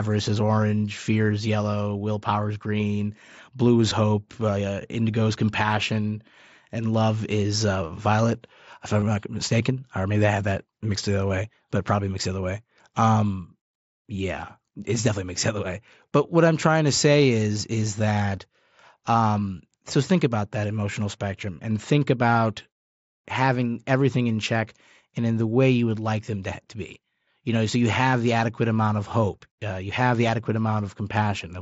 is orange, fear's yellow, Willpower is green, blue is hope, uh, is compassion, and love is uh, violet. If I'm not mistaken, or maybe I have that mixed the other way, but probably mixed the other way. Um, yeah it's definitely mixed the other way. But what I'm trying to say is is that um, so think about that emotional spectrum and think about having everything in check and in the way you would like them to, to be. You know, so you have the adequate amount of hope, uh, you have the adequate amount of compassion,